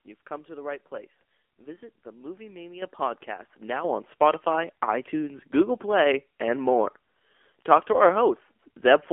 you've come to the right place. Visit the Movie Mania podcast now on Spotify, iTunes, Google Play, and more. Talk to our hosts, Zeb